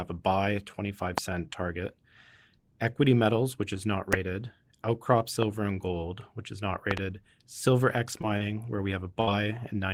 have a buy 25 cent target, Equity Metals, which is not rated, Outcrop Silver and Gold, which is not rated, Silver X Mining, where we have a buy and